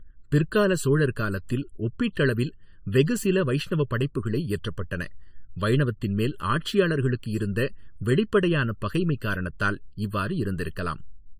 பிற்கால சோழர் காலத்தில் ஒப்பீட்டளவில் வெகு சில வைஷ்ணவ படைப்புகளே இயற்றப்பட்டன, வைணவத்தின் மேல் ஆட்சியாளர்களுக்கு இருந்த வெளிப்படையான பகைமை காரணத்தால் இவ்வாறு இருந்திருக்கலாம்.